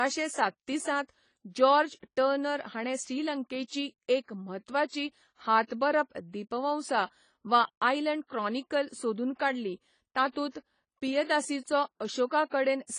सात्तीसांत George Turner हाणें श्रीलंकेची एक म्हत्वाची हातबरप दीपवंसा, वा 'आयलंड क्रॉनिकल' सोदून काडली, तातूंत पियदासीचो अशोकाकडेन